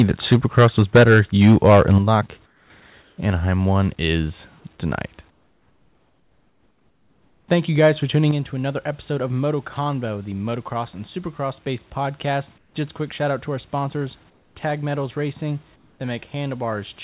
that Supercross was better, you are in luck. Anaheim 1 is tonight. Thank you guys for tuning in to another episode of Moto Convo, the motocross and supercross based podcast. Just a quick shout out to our sponsors, Tag Metals Racing, they make handlebars,